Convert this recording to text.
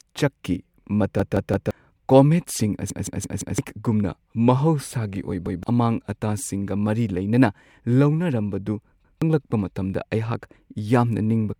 ꯆꯛꯀꯤ ꯃꯇꯝꯗ ꯀꯣꯃꯦꯠꯁꯤꯡ ꯑꯁꯤ ꯄ꯭ꯂꯦꯒꯒꯨꯝꯅ ꯃꯍꯧꯁꯥꯒꯤ ꯑꯣꯏꯕ ꯑꯃꯥꯡ-ꯑꯇꯥꯁꯤꯡꯒ ꯃꯔꯤ ꯂꯩꯅꯅ ꯂꯧꯅꯔꯝꯕꯗꯨ ꯈꯪꯂꯛꯄ ꯃꯇꯝꯗ ꯑꯩꯍꯥꯛ ꯌꯥꯝꯅ ꯅꯤꯡꯕ